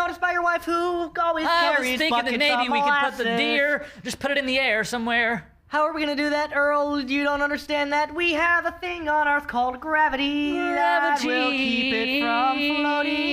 noticed by your wife who always I carries was thinking that maybe we could put the deer, just put it in the air somewhere. How are we gonna do that, Earl? You don't understand that we have a thing on Earth called gravity. Gravity that will keep it from